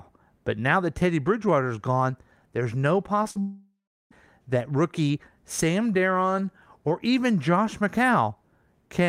But now that Teddy Bridgewater's gone, there's no possible that rookie Sam Darnold or even Josh McCown can